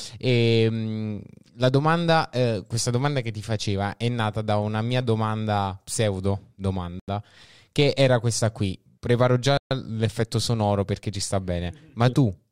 e, um, la domanda, uh, questa domanda che ti faceva è nata da una mia domanda, pseudo domanda, che era questa qui. Preparo già l'effetto sonoro perché ci sta bene, ma tu